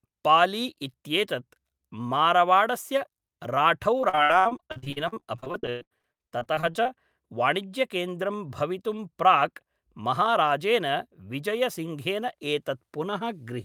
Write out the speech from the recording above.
पाली इत्येतत्, मारवाडस्य राठौराणाम् अधीनम् अभवत्, ततः च वाणिज्यकेन्द्रं भवितुं प्राक्, महाराजेन विजयसिंघेन एतत् पुनः